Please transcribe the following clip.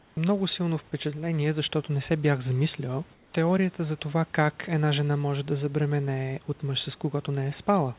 много силно впечатление, защото не се бях замислял, теорията за това как една жена може да забремене от мъж с когато не е спала.